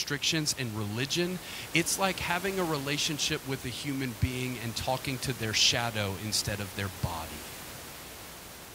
restrictions and religion, it's like having a relationship with a human being and talking to their shadow instead of their body.